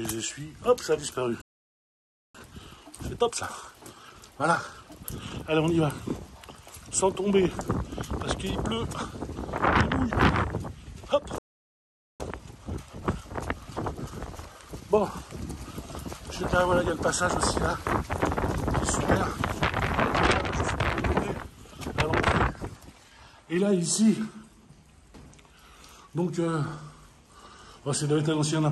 les essuie, hop, ça a disparu. C'est top ça. Voilà. Allez, on y va. Sans tomber, parce qu'il pleut, mouille. Hop. Bon voilà, il y a le passage aussi là, c'est super. Et là, ici, donc, euh, bah, c'est doit être un ancien